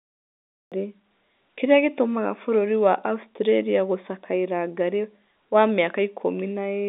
Ngarĩ: Kĩrĩa gĩtũmaga Bũrũri wa Australia gũcakaĩra ngarĩ wa mĩaka ikũmi na